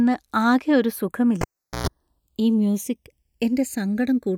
ഇന്ന് ആകെ ഒരു സുഖമില്ല, ഈ മ്യൂസിക് എന്‍റെ സങ്കടം